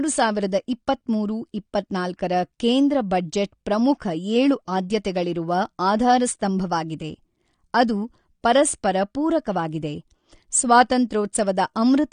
ಸಾವಿರದ ಇಪ್ಪತ್ತ್ಮೂರು-ಇಪ್ಪತ್ತ್ನಾಲ್ಕರ ಕೇಂದ್ರ ಬಜೆಟ್ ಪ್ರಮುಖ ಏಳು ಆದ್ಯತೆಗಳಿರುವ ಆಧಾರಸ್ತಂಭವಾಗಿದೆ, ಅದು ಪರಸ್ಪರ ಪೂರಕವಾಗಿದೆ, ಸ್ವಾತಂತ್ರ್ಯೋತ್ಸವ ಅಮೃತ